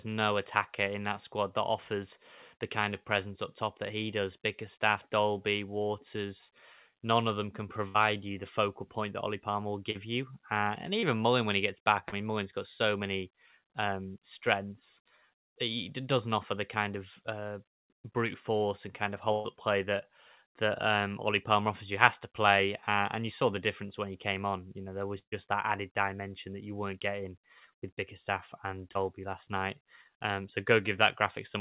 no attacker in that squad that offers the kind of presence up top that he does. Bickerstaff, Dalby, Waters, none of them can provide you the focal point that Ollie Palmer will give you. Uh, and even Mullin, when he gets back, I mean, Mullin's got so many um, strengths. He doesn't offer the kind of uh, brute force and kind of hold up play that that um, Ollie Palmer offers you has to play, uh, and you saw the difference when he came on. You know there was just that added dimension that you weren't getting with Bickerstaff and Dalby last night. Um, so go give that graphic some